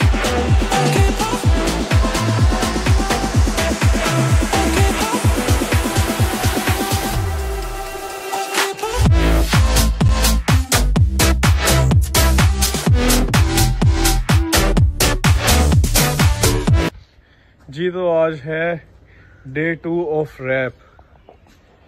है day two of rap